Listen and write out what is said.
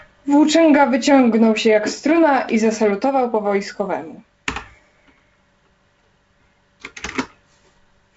"Włóczęga wyciągnął się, jak struna i zasalutował po wojskowemu."